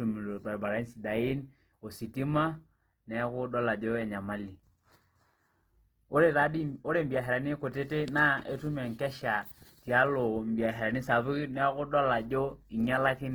irbaribarani sidain, ositima. Neeku idol ajo enyamali. Ore ibiasharani kutitik naa etum enkesha tialo ibiasharani sapukin neeku idol ajo inyalaki